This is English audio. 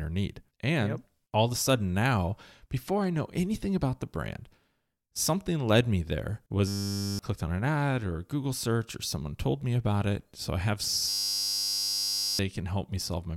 or need. And yep. all of a sudden now, before I know anything about the brand, something led me there. Was clicked on an ad or a Google search or someone told me about it. So I have some they can help me solve my